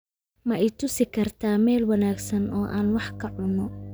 Ma i tusi kartaa meel wanaagsan oo aan wax ka cuno?